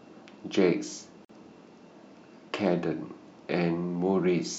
Jax Cayden and